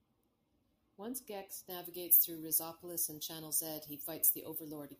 Once Gex navigates through Rezopolis and Channel Z, he fights the overlord